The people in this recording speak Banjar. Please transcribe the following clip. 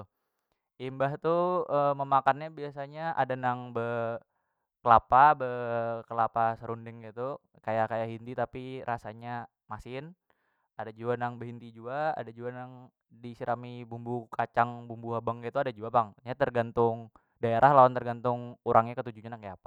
Imbah tu memakan nya biasanya ada nang be kelapa be kelapa serundeng ngetu kaya- kaya hindi tapi rasanya masin ada jua nang be hindi jua ada jua nang disirami bumbu kacang bumbu habang ketu ada jua pang nya tergantung daerah lawan tergantung urangnya ketuju gin kaya